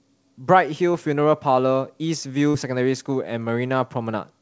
Bright Hill Funeral Parlour East View Secondary School and Marina Promenade